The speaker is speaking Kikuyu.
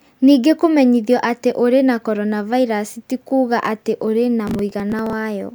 Ningĩ kũmenyithio atĩ ũrĩ na coronavirusi ti kuuga atĩ nĩ ũrĩ na mũigana wayo.